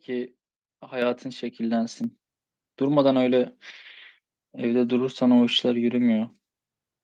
ki hayatın şekillensin. Durmadan öyle evde durursan o işler yürümüyor.